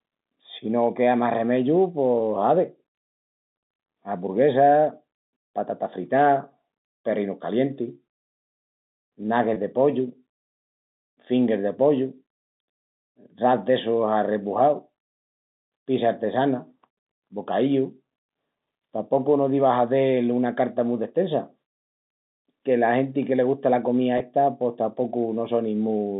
Si no quea más remeyu pos ave: aburguesas, patatas fritás, perrinus calientis, nuggets de pollu, fingers de pollu, wraps d'essus arrebujaus, pizza artesana, bocaíllus, tapocu no diva a hazel una carta mu destensa, que la genti que le gusta la comía esta pos tapocu no sonin mu